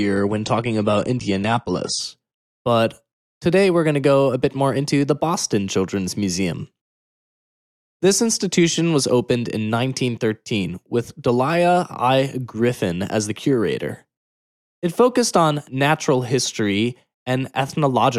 when talking about Indianapolis, but today we're going to go a bit more into the Boston Children's Museum. This institution was opened in 1913 with Delia I. Griffin as the curator. It focused on natural history and ethnological